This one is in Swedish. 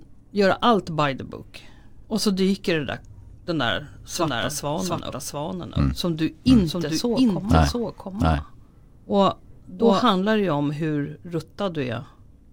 göra allt by the book. Och så dyker där, den där svarta svanen upp. Mm. Som du inte såg komma. Nej. Och då handlar det ju om hur ruttad du är